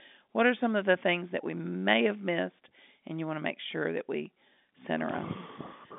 What are some of the things that we may have missed and you want to make sure that we center on?